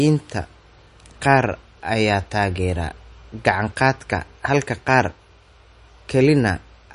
qaar ayaa taageeray gacan-qaadka, halka qaar kalena